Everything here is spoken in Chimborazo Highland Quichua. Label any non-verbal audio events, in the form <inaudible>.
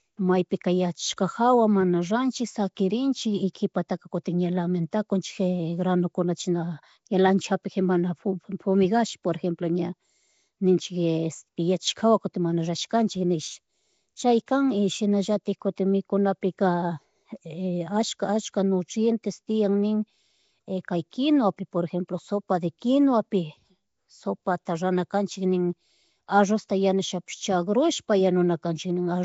Maypika yachiska hawa mana ranchis shakirinchik y kipataka kutintaka kutin ña lamentakunchik <noise> granukuna chashna <noise> lancha hapik hima mana fu- fu- fumigashpa por ejemplo ña; <noise> ninchik <hesitation> yachashka hawa kutin mana rashkanchik nish. <noise> Chay kan y shinallatik kutin mikunapika, <hesitation> ashka, ashka nutrientes tiyan nin <noise> kay quinuapi por ejemplo, sopa de quinuapi, sopata ranakanchik nin, arrusta yanushapish chagrushpa yanunacanchik.